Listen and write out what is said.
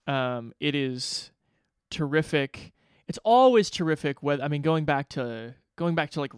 Um, it is terrific. It's always terrific. Whether I mean, going back to going back to like